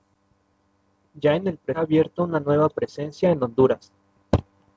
Ya en el presente ha abierto una nueva presencia en Honduras.